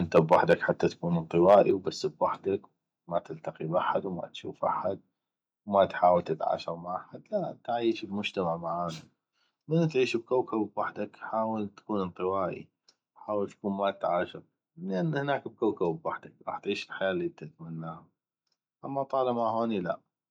ببحدك حته تكون انطوائي وبس بحدك ما تلتقي ب احد وما تشوف احد وما تحاول تتعاشر مع أحد لا انته عيش بمجتمع معانا من تعيش بكوكب بحدك حاول تكون انطوائي تكون ما تتعاشر لان هناك بكوكب بحدك غاح تعيش الحياة اللي انته تتمناها اما طالما هوني لا